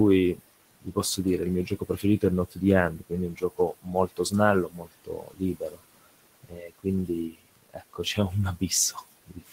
cui vi posso dire il mio gioco preferito è Not the End, quindi un gioco molto snello, molto libero e quindi ecco c'è un abisso di differenza.